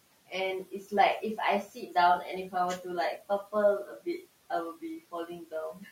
and it's like if I sit down and if I were to like topple a bit I will be falling down